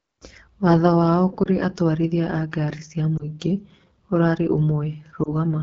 watho wao kũrĩ atwarithia a ngari cia mũingĩ ũrari ũmwe: "rugama!